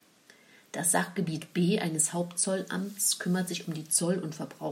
Das Sachgebiet B eines Hauptzollamts kümmert sich um die Zoll- und